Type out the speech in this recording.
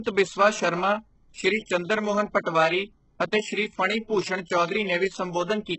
ਬਿਸਵਾ ਸਰਮਾ, ਸ਼੍ਰੀ ਚੰਦਰ ਮੋਹਨ ਪਟਵਾਰੀ, ਅਤੇ ਸ਼੍ਰੀ ਫਣੀ ਭੂਸ਼ਣ ਚੌਧਰੀ ਨੇ ਵੀ ਸੰਬੋਧਨ